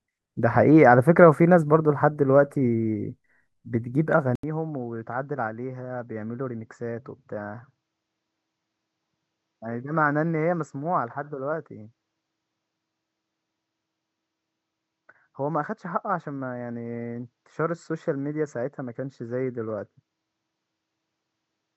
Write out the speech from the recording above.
ده حقيقي على فكره وفي ناس برضو لحد دلوقتي بتجيب اغانيهم وبتعدل عليها بيعملوا ريميكسات وبتاع يعني ده معناه ان هي مسموعه لحد دلوقتي هو ما اخدش حقه عشان ما يعني انتشار السوشيال ميديا ساعتها ما كانش زي دلوقتي